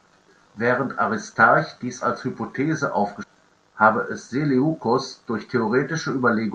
Während Aristarch dies als Hypothese aufgestellt habe es Seleukos durch theoretische Überlegungen